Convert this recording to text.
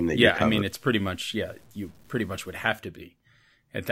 that yeah, you cover. I mean, it's pretty much yeah, you pretty much would have to be at that